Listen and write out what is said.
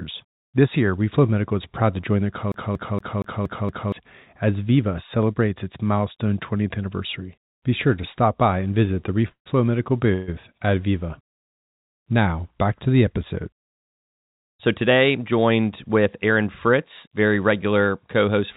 This year, Reflow Medical is proud to join their colleagues as Viva celebrates its milestone 20th anniversary. Be sure to stop by and visit the Reflow Medical booth at Viva. Now, back to the episode. So today, joined with Aaron Fritz, very regular co host for